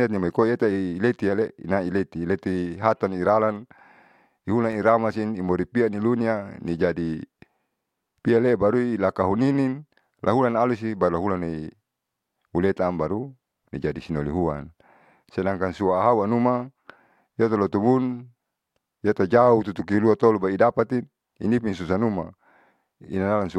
niat amaikoa eatailetiale naileti leti hataniralan uhulani ramasin imoripianilunia nijadi piale'e barui lakahunin lahulan laalusi kahonin lahulan laalusi baru lahulane uletaam baru ijadi sinoli huan sedangkan suahauanuma ieterlotomun yetajauh tutuki ruatolo ba'idapati ini pi susah numa inahalanso